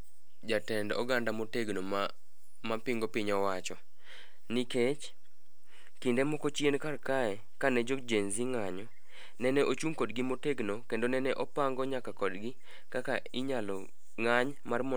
jatend oganda motegno mapingo piny owacho, nikech kinde moko chien kar kae, kane jo jenzi ng'anyo, nene ochung' kodgi motegno kendo nene opango nyaka kodgi kaka inyalo ng'any mar